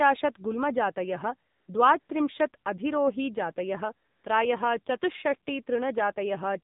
गुल्म जातयः, द्वात्रिंशत् अधिरोहि जातयः, प्रायः चतुःषष्टिः तृण जातयः